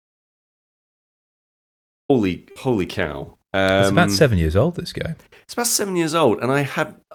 holy, holy cow. Um, it's about um, seven years old, this game. It's about seven years old. And I had,